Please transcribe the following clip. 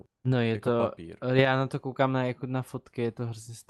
No je jako to, papír. já na to koukám na, jako na fotky, je to hrozně